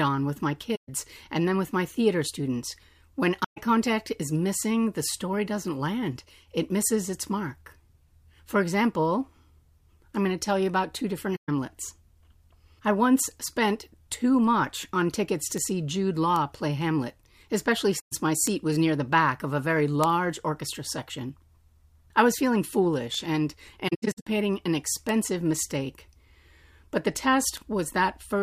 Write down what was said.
on with my kids and then with my theater students. When contact is missing, the story doesn't land, it misses its mark. For example, I'm going to tell you about two different Hamlets. I once spent too much on tickets to see Jude Law play Hamlet, especially since my seat was near the back of a very large orchestra section. I was feeling foolish and anticipating an expensive mistake. But the test was that